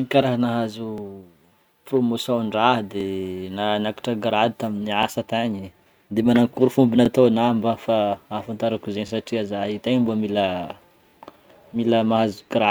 karaha nahazo promotion ndraha de niakatra grade tamin'ny asa tagny, de manakôry fomba nataonah mba ahafa- ahafantarako zegny satria zah io tegna mbô mila mila mahazo